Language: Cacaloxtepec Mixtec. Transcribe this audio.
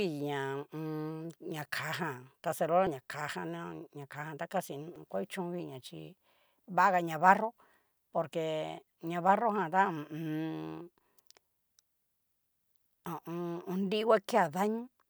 ho o on. ña ká jan caserola ña ká jan ña ña kájan ta casi ngua kuchonviña chí vaga ña barro por que ña barro jan tá hu u un. ho o on. onriva ke a daño